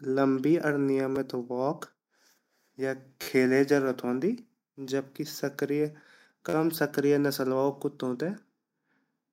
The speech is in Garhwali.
लम्बी अर नियमित वॉक या खेले ज़रूरत वोन्दि जबकि कम सक्रिय नेसल वाला कुत्तु ते